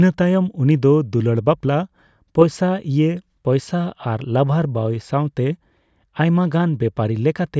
ᱛᱟᱭᱚᱢ ᱩᱱᱤᱫᱚ ᱫᱩᱞᱟᱹᱲ ᱵᱟᱯᱞᱟ, ᱯᱚᱭᱥᱟ ᱤᱭᱮᱹ ᱯᱚᱭᱥᱟ ᱟᱨ ᱞᱟᱵᱷᱟᱨ ᱵᱚᱭ ᱥᱟᱣᱛᱮ ᱟᱭᱢᱟᱜᱟᱱ ᱵᱮᱯᱟᱨᱤ ᱞᱮᱠᱟᱛᱮ